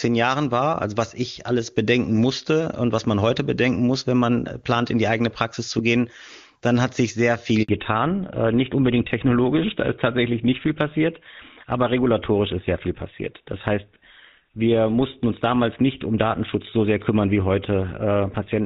Jahren war, also was ich alles bedenken musste und was man heute bedenken muss, wenn man plant, in die eigene Praxis zu gehen, dann hat sich sehr viel getan. Äh, nicht unbedingt technologisch, da ist tatsächlich nicht viel passiert, aber regulatorisch ist sehr viel passiert. Das heißt, wir mussten uns damals nicht um Datenschutz so sehr kümmern wie heute. Äh, Patienten